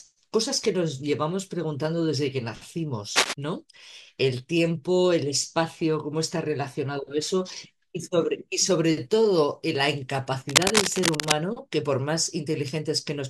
cosas que nos llevamos preguntando desde que nacimos, ¿no? el tiempo, el espacio, cómo está relacionado eso. Y sobre, y sobre todo eh, la incapacidad del ser humano, que por más inteligentes que nos